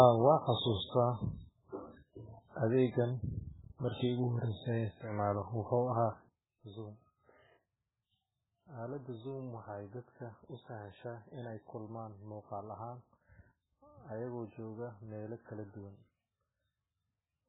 wanxasustah adegan marki iguhorese an isticmalo wuxu ahaa zoom. Aalada zoom waxay dadka usahashaah in ay kulman muqaal ahaan ayago jogah mela kala duwan,